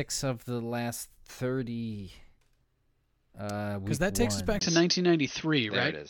of the last thirty. Uh, because uh, that takes ones. us back to 1993, right? There it is.